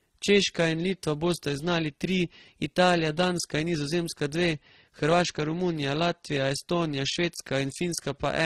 Češka in Litva bosta izgnali tri, Italija, Danska in Nizozemska dve, Hrvaška, Romunija, Latvija, Estonija, Švedska in Finska pa